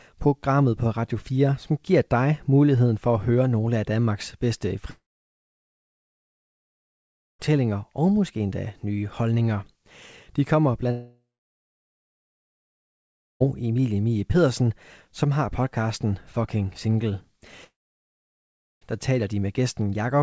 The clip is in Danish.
programmet på Radio 4, som giver dig muligheden for at høre nogle af Danmarks bedste fortællinger og måske endda nye holdninger. De kommer blandt og Emilie Mie Pedersen, som har podcasten Fucking Single. taler de med gæsten Jakob,